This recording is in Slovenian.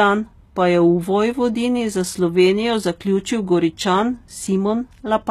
dan pa je v Vojvodini za Slovenijo zaključil Goričan Simon